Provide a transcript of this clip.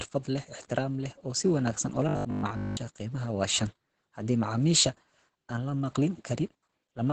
istaahili hadi macamisha aan lamaqli